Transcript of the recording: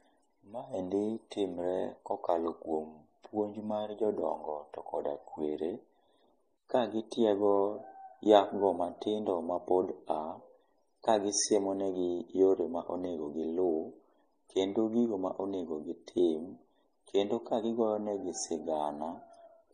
Maendi timre kokalo kiom puonj mar jodongo to koda kwere ka gitiego yawa go matindo mapond pa ka gisiemonegi yore ma onego gi lu kendo gigi ma onego gitim kendo ka gigotonegi sigana